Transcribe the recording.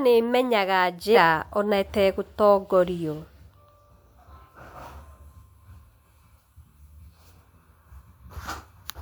nĩ ĩmenyaga njĩra ona ĩtegũtongorio.